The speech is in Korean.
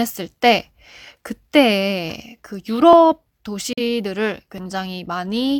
지냈을 때 그때 그 유럽 도시들을 굉장히 많이